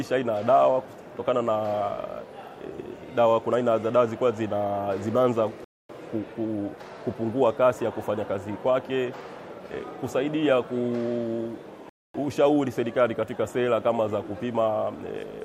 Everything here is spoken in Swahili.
aina ya dawa kutokana na e, dawa, kuna aina za dawa zilikuwa zina zimeanza ku, ku, kupungua kasi ya kufanya kazi kwake e, kusaidia ku ushauri serikali katika sera kama za kupima e,